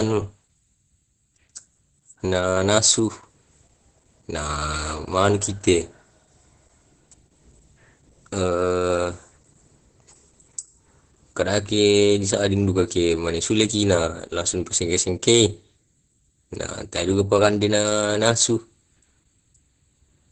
anu na nasu na ma anu ki te kadake di sading duka ke mane sule ki na langsung pu sengke-sengkei na tae duka pa kande na nasu